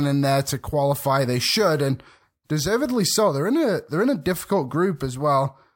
running there to qualify. They should, and deservedly so. They're in a they're in a difficult group as well.